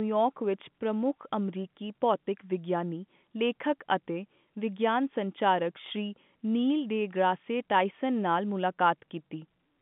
New York ਵਿੱਚ ਪ੍ਰਮੁੱਖ ਅਮਰੀਕੀ ਭੌਤਿਕ ਵਿਗਿਆਨੀ, ਲੇਖਕ ਅਤੇ ਵਿਗਿਆਨ ਸੰਚਾਰਕ Shri Neil de Grasse Tyson ਨਾਲ ਮੁਲਾਕਾਤ ਕੀਤੀ।